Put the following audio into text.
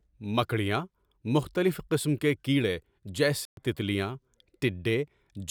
مکڑیاں، مختلف قسم کے کیڑے جیسے تتلیاں، ٹڈے،